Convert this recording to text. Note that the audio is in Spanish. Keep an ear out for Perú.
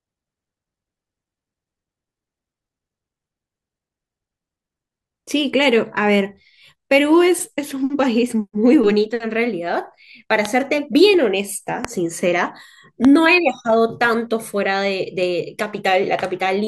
Sí, claro. A ver, Perú es, es un país muy bonito en realidad. Para serte bien honesta, sincera, no he viajado tanto fuera de, de capital, la capital